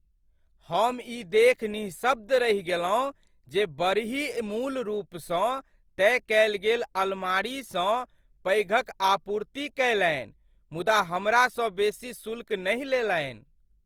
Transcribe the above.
हम ई देखि निःशब्द रहि गेलहुँ जे बड़ही मूल रूपसँ तय कयल गेल अलमारीसँ पैघक आपूर्ति कयलनि मुदा हमरासँ बेसी शुल्क नहि लेलनि।